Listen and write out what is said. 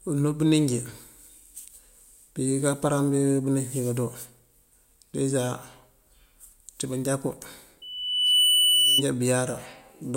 Unú bënim injí, bíbí káampára bënim injí, kándo: dejá ţí manjakú, bënim jábiyar